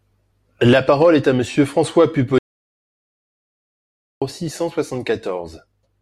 La parole est à Monsieur François Pupponi, six cent soixante-quatorze.